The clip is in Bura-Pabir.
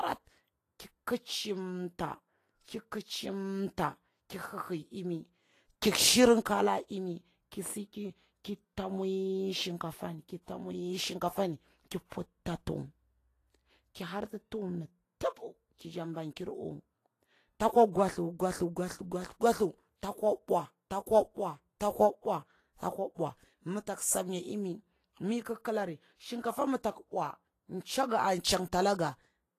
yarauti, kicimta, ki kicimta ki hihiyi yimi ki shirin kala imi kisi ni, ta tamwi shinkafa ni, ki putta tuhum, ki harti tuhumni tipi, ki jakti bankir uwu, takwa gwathu gwathu gwathu taka bwa takwa bwa ta bwa bwa, mi tak samnya imi miki kilari shinkafa ma tak bwa tchanga a chantalanga.